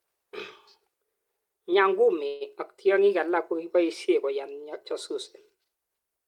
Nyangumi ak tiaki alak kokipaishenkoyan jasusi